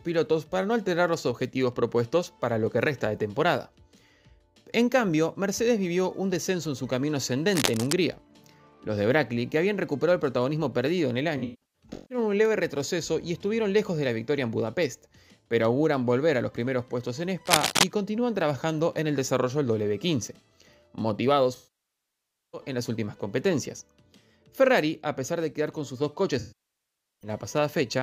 pilotos para no alterar los objetivos propuestos para lo que resta de temporada. En cambio, Mercedes vivió un descenso en su camino ascendente en Hungría, los de Brackley, que habían recuperado el protagonismo perdido en el año, tuvieron un leve retroceso y estuvieron lejos de la victoria en Budapest, pero auguran volver a los primeros puestos en Spa y continúan trabajando en el desarrollo del W15, motivados en las últimas competencias. Ferrari, a pesar de quedar con sus dos coches la pasada fecha,